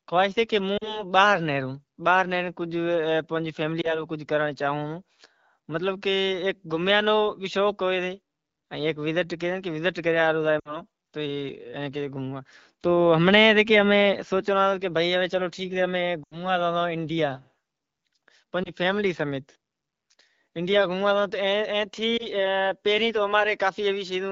باہر نیہرنڑ نو شوق ہتو کہ ہوں باہر زائوں، ہیک گھومنڑ نو شوق ہوئے بیزو وزٹ کریا ہاروں کہ سوچنڑو کہ امیں گھوموا زائوں انڈیا آنپڑی فئملی سمیت زائوں تو پہری تو تیار